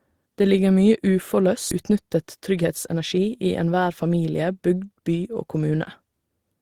Det ligger mye uforløst uutnyttet trygghetsenergi i enhver familie, bygd , by og kommune.